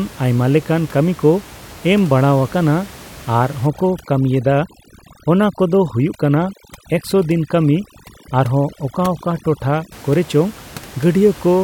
ᱟᱭᱢᱟ ᱞᱮᱠᱟᱱ ᱠᱟᱹᱢᱤ ᱠᱚ ᱮᱢ ᱵᱟᱲᱟᱣ ᱟᱠᱟᱱᱟ ᱟᱨ ᱦᱚᱸᱠᱚ ᱠᱟᱹᱢᱤᱭ ᱮᱫᱟ ᱾ᱚᱱᱟ ᱠᱚᱫᱚ ᱦᱩᱭᱩᱜ ᱠᱟᱱᱟ ᱮᱠᱥᱚ ᱫᱤᱱ ᱠᱟᱹᱢᱤ ᱟᱨᱦᱚᱸ ᱚᱠᱟ ᱚᱠᱟ ᱴᱚᱴᱷᱟ ᱠᱚᱨᱮᱪᱚ ᱜᱟᱹᱰᱭᱟᱹᱠᱚ,